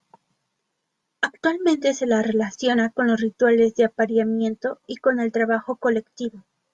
Actualmente se la relaciona con los rituales de apareamiento y con el trabajo colectivo.